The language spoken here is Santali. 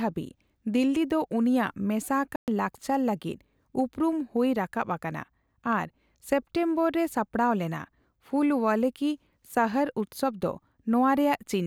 ᱫᱷᱟᱹᱵᱤᱡ, ᱫᱤᱞᱞᱤ ᱫᱚ ᱩᱱᱤᱭᱟᱜ ᱢᱮᱥᱟ ᱟᱠᱟᱱ ᱞᱟᱠᱪᱟᱨ ᱞᱟᱹᱜᱤᱫ ᱩᱯᱨᱩᱢ ᱦᱩᱭ ᱨᱟᱠᱟᱵ ᱟᱠᱟᱱᱟ ᱟᱨ ᱥᱮᱯᱴᱮᱢᱵᱚᱨ ᱨᱮ ᱥᱟᱯᱲᱟᱣ ᱞᱮᱱᱟ ᱾ ᱯᱷᱩᱞ ᱳᱭᱟᱞᱳ ᱠᱤ ᱥᱟᱤᱨ ᱩᱫᱥᱚᱵ ᱫᱚ ᱱᱚᱣᱟ ᱨᱮᱭᱟᱜ